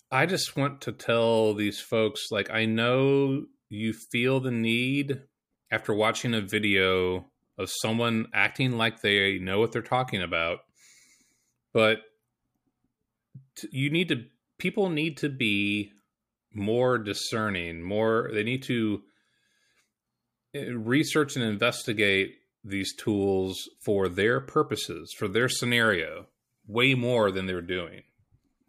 I just want to tell these folks, like I know you feel the need after watching a video of someone acting like they know what they're talking about, but you need to people need to be more discerning, more they need to eh, research and investigate these tools for their purposes, for their scenario, way more than they're doing.